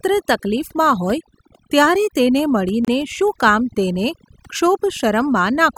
તકલીફમાં હોય, ત્યારે તેને મળીને શું કામ તેને, ક્ષોભ શરમમાં નાંખવો